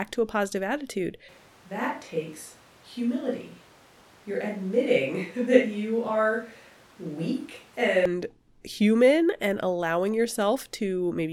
to a positive attitude. That takes humility. You're admitting that you are weak and human and allowing yourself to maybe